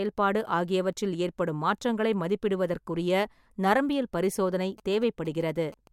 செயல்பாடு ஆகியவற்றில் ஏற்படும் மாற்றங்களை மதிப்பிடுவதற்கு நரம்பியல் பரிசோதனை தேவைப்படுகிறது.